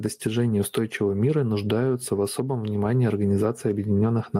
достижения устойчивого мира нуждаются в особом внимании Организации Объединенных